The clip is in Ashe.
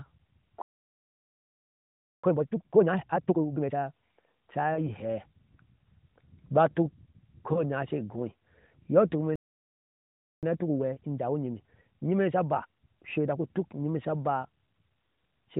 akoi embɔɔ duk koi inya a tuk ubin eiyee sha a hɛɛ ba atuk ko inyashe egooi. iyɔɔ ituk imee ni atuk uŋgwee in jawiyime inyime bsha ba ushe dakutuk inyime sha ba shi